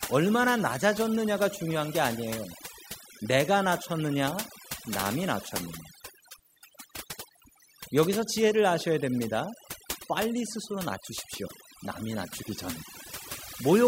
얼마나 낮아졌느냐가 중요한 게 아니에요. 내가 낮췄느냐, 남이 낮췄느냐. 여기서 지혜를 아셔야 됩니다. 빨리 스스로 낮추십시오. 남이 낮추기 전에.